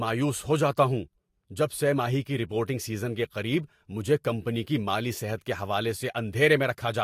مایوس ہو جاتا ہوں جب سہ ماہی کی رپورٹنگ سیزن کے قریب مجھے کمپنی کی مالی صحت کے حوالے سے اندھیرے میں رکھا